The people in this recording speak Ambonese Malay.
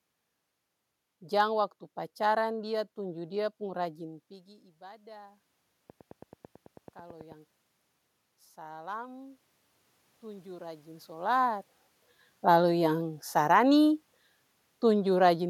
jang waktu pacaran dia tunju dia pung raji pigi ibadah, kalu yang salam tunjun rajin sholat, lalu yang sarani tunju rajing